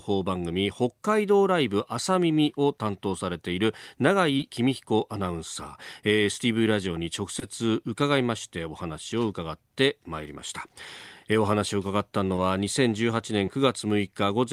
報番組北海道ライブ朝耳を担当されている永井公彦アナウンサー、えーー、STV ラジオに直接伺いましてお話を伺ってまいりました。えお話を伺ったのは2018年9月6日午